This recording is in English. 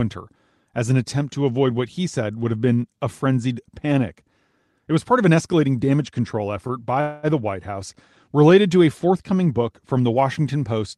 winter as an attempt to avoid what he said would have been a frenzied panic. It was part of an escalating damage control effort by the White House related to a forthcoming book from the Washington Post's